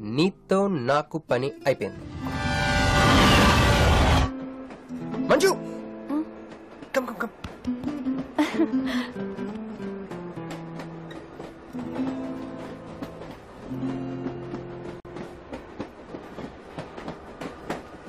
నీతో నాకు పని అయిపోయింది మంజు కమ్ కమ్ కమ్